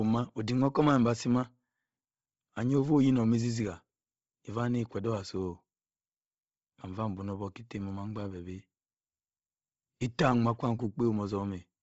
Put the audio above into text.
odick nyo kwo oyino ma isi-si-ka. kam ma mbin obok ma etim mmoma. mbaak beh bi etta nwa kwa kwo obeghum otum